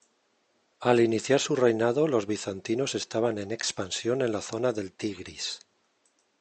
Al iniciar su reinado los bizantinos estaban en expansión en la zona del Tigris.